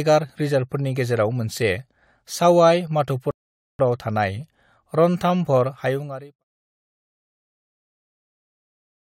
tiger रिसार्बफोरनि गेजेराव मोनसे, सावाई माध'पुराव थानाय रणथामभर हायुंआरि पार्कआ 1973 मायथाइयाव प्रजेक्ट